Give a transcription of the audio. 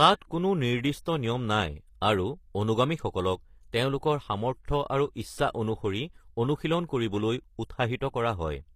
তাত কোনো নিৰ্দিষ্ট নিয়ম নাই, আৰু অনুগামীসকলক তেওঁলোকৰ সামৰ্থ্য আৰু ইচ্ছা অনুসৰি অনুশীলন কৰিবলৈ উৎসাহিত কৰা হয়।